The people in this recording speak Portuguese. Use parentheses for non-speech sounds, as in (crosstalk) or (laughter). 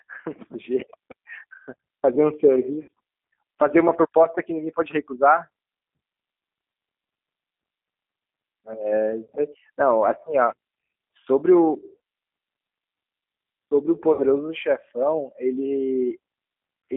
(laughs) sujeito, fazer um serviço, fazer uma proposta que ninguém pode recusar. É, isso aí. Não, assim, ó, sobre o sobre o Poderoso Chefão, ele